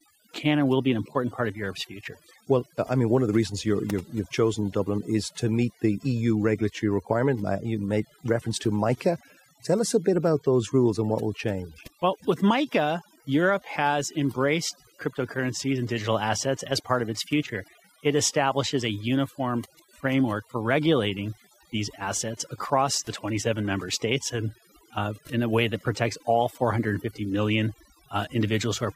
can and will be an important part of Europe's future. Well, uh, I mean, one of the reasons you have chosen Dublin is to meet the EU regulatory requirement. You made reference to MICA. Tell us a bit about those rules and what will change. Well, with MICA, Europe has embraced cryptocurrencies and digital assets as part of its future. It establishes a uniform framework for regulating these assets across the 27 member states and uh, in a way that protects all 450 million uh, individuals who are